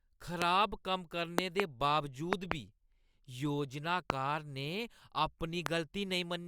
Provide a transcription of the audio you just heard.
खराब कम्म करने दे बावजूद बी योजनाकार ने अपनी गलती नेईं